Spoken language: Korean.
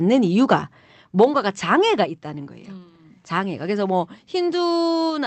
않는 이유가 뭔가가 장애가 있다는 거예요. 음. 장애가 그래서 뭐 힌두나